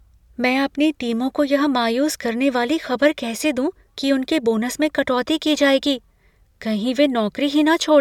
मैं अपनी टीमों को यह मायूस करने वाली खबर कैसे दूं कि उनके बोनस में कटौती की जाएगी? कहीं वे नौकरी ही न छोड़